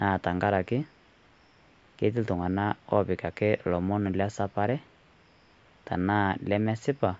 ,na tankaraki, ketiii iltung'anak opik ake ilomon lesapare, enaa lemesipa